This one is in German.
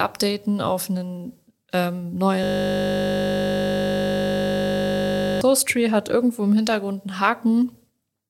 updaten auf einen ähm, neueren Source Tree hat irgendwo im Hintergrund einen Haken,